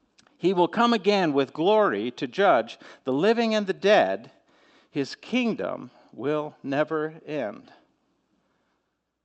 He will come again with glory to judge the living and the dead. His kingdom will never end.